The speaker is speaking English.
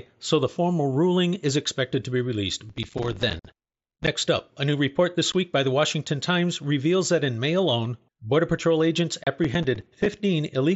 so the formal ruling is expected to be released before then. Next up, a new report this week by the Washington Times reveals that in May alone, Border Patrol agents apprehended 15 illegal